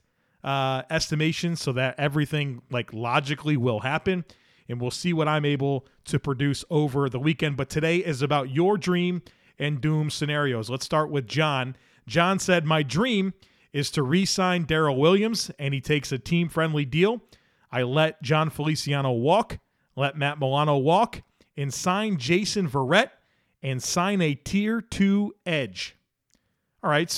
uh, estimations so that everything like logically will happen. And we'll see what I'm able to produce over the weekend. But today is about your dream and doom scenarios. Let's start with John. John said, My dream is to re sign Daryl Williams, and he takes a team friendly deal. I let Jon Feliciano walk, let Matt Milano walk, and sign Jason Verrett and sign a tier two edge. All right,